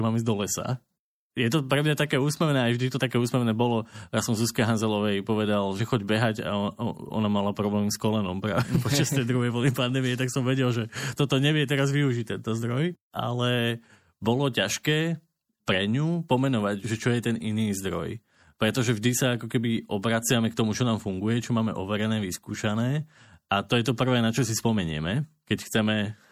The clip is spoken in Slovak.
mám ísť do lesa je to pre mňa také úsmevné, aj vždy to také úsmevné bolo. Ja som Zuzke Hanzelovej povedal, že choď behať a ona mala problém s kolenom práve počas tej druhej vlny pandémie, tak som vedel, že toto nevie teraz využiť tento zdroj. Ale bolo ťažké pre ňu pomenovať, že čo je ten iný zdroj. Pretože vždy sa ako keby obraciame k tomu, čo nám funguje, čo máme overené, vyskúšané. A to je to prvé, na čo si spomenieme, keď chceme